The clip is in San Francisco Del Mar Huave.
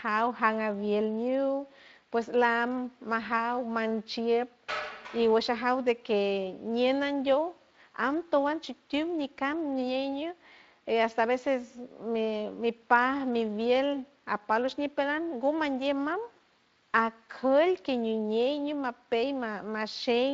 ajaujaw abield ñiu pues la am majaw manchielp y gueshajaw de que ñiey nandow antowan chi tiuld ni can ñieño y hasta a veces mi mi pa mi bield a palosh ñipeland gumandiel mam aculki niñeimo mapey ma masheymo